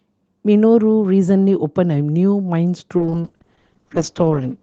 Minoru recently opened a new Minestrone Restaurant